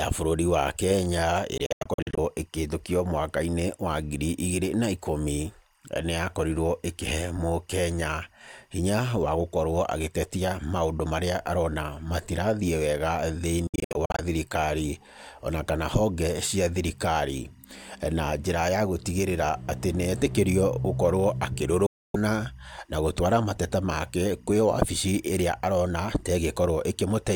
ya bũrũri wa Kenya ĩrĩa yakorirwo ĩkĩhĩtũkio mwaka-inĩ wa ngiri igĩrĩ na ikũmi, nĩyakorirwo ĩkĩhe mũkenya hinya wa gũkorwo agĩtetia maũndũ marĩa arona matirathiĩ wega thĩiniĩ wa thirikari ona kana honge cia thirikari, na njĩra ya gũtigĩrĩra atĩ nĩetĩkĩrio gũkorwo akĩrũrũngana na gũtwara mateta make kwĩ wabici ĩrĩa arona tegĩkorwo ĩkĩmũteithia